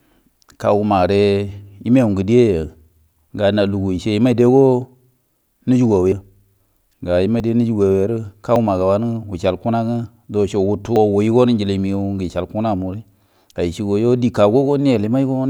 kagunma gəre yəmayu ngə dəyaya, ga na lugu yəce yəmay day nujugu au ga yəmay dəy nujugu auyarə, kaguma ga wanə wucəal kugna ngwə alow co wutu wuwi go rə njiliengə məgaw ng yəcəl kungna mu gəre, ajicie yo die kagungo niyel yəmay go ngwə